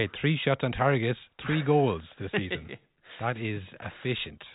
three shots on target, three goals this season. that is efficient.